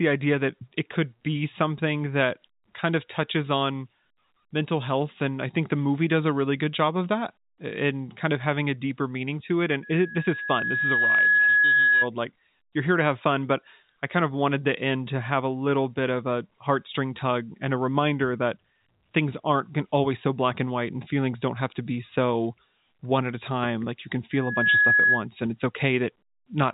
the idea that it could be something that kind of touches on mental health. And I think the movie does a really good job of that and kind of having a deeper meaning to it. And it, this is fun. This is a ride. This is Disney World. Like, you're here to have fun, but I kind of wanted the end to have a little bit of a heartstring tug and a reminder that things aren't always so black and white and feelings don't have to be so one at a time. Like you can feel a bunch of stuff at once, and it's okay that not